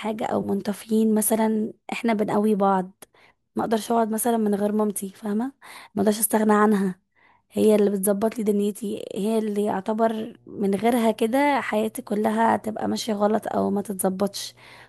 حاجة او منطفيين مثلا احنا بنقوي بعض ما اقدرش اقعد مثلا من غير مامتي فاهمة ما اقدرش استغنى عنها هي اللي بتظبط لي دنيتي هي اللي يعتبر من غيرها كده حياتي كلها تبقى ماشية غلط او ما تتظبطش